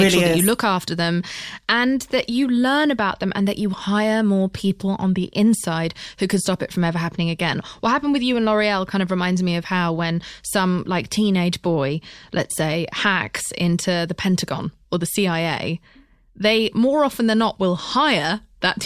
really sure that you look after them and that you learn about them and that you hire more people on the inside who can stop it from ever happening again. What happened with you and L'Oreal kind of reminds me of how when some like teenage boy, let's say, hacks into the Pentagon or the CIA, they more often than not will hire that